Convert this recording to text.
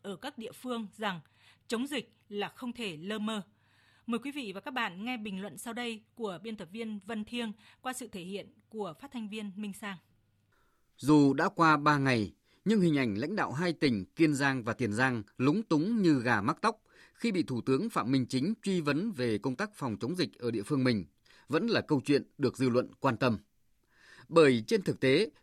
ở các địa phương rằng chống dịch là không thể lơ mơ. Mời quý vị và các bạn nghe bình luận sau đây của biên tập viên Vân Thiêng qua sự thể hiện của phát thanh viên Minh Sang. Dù đã qua 3 ngày nhưng hình ảnh lãnh đạo hai tỉnh Kiên Giang và Tiền Giang lúng túng như gà mắc tóc khi bị Thủ tướng Phạm Minh Chính truy vấn về công tác phòng chống dịch ở địa phương mình vẫn là câu chuyện được dư luận quan tâm. Bởi trên thực tế,